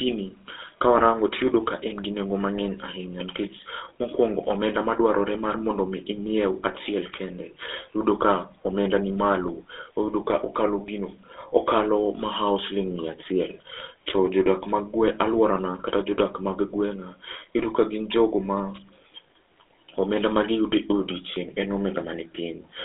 lakini, kawarango tiyudo ka en gi nengo mang'eny ahinya nikech, mokwongo omenda madwarore mar mondo mi inyiew achiel kende, iyudo ka omenda ni malo. Oyuda ka okalo gino okalo mahaw siling miya achiel. To jodak ma alworana kata jodak ma gweng'a, iyudo ka gin jogo ma, omenda ma giyudo e odiechieng' en omenda ma ni piny.